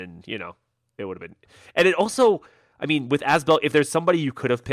and you know, it would have been. And it also I mean, with Asbel, if there's somebody you could have